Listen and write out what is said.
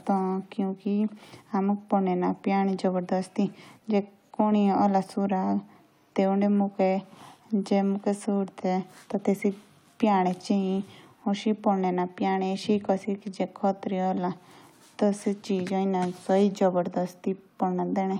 जे मरने की आटो काटो जाओ।